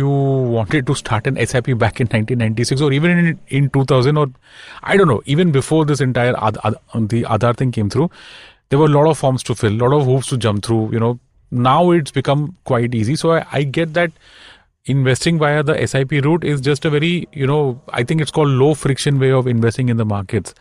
you wanted to start an SIP back in 1996 or even in, in 2000 or I don't know, even before this entire the Aadhaar thing came through, there were a lot of forms to fill, a lot of hoops to jump through. You know, now it's become quite easy. So I, I get that investing via the SIP route is just a very, you know, I think it's called low friction way of investing in the markets.